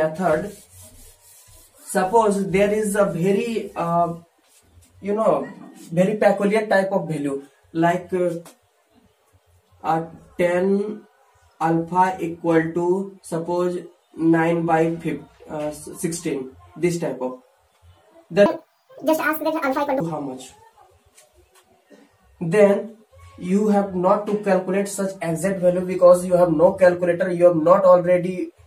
method suppose there is a very uh, you know very peculiar type of value like uh, tan alpha equal to suppose 9 by 15, uh, 16 this type of then just ask that alpha equal to how much then you have not to calculate such exact value because you have no calculator you have not already